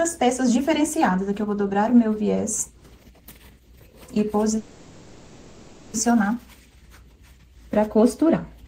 peças diferenciadas. Aqui eu vou dobrar o meu viés e posicionar para costurar.